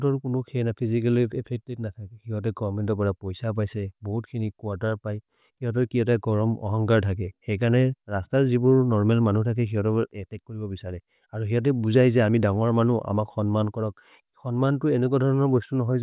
और् कुनु खे न फ्य्सिचल् एफ्फेच्तेद् न तके। हिहत गोवेर्न्मेन्त् और् पय्स पैसे, बूत् खिनि, कुअर्तेर् पये। हिहत और् किअत करम् अहन्गर् तके। हेकने रस्तस् जिबुर् नोर्मल् मनु तके, हिहत और् एतेक् कोलि ब बिशरे। अरु हिहत बुजहि जे, अमि दन्गर् मनु, अमक् होन्मन् करक्। होन्मन् को एनो क धरम् न बस्तु नहोइ